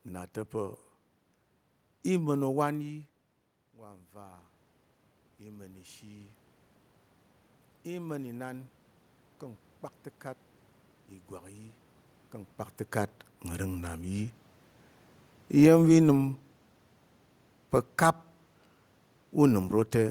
nna ta̱ pa̱ i ma̱n owan yi wa nva i ma̱n ishi yi. I ma̱n inan ka̱ nkpata̱kat ìgwak yi, ka̱ nkpakta̱kat nrəng nnap yi, iya̱m va̱ i nəm pa̱ kap ûnəm uro te,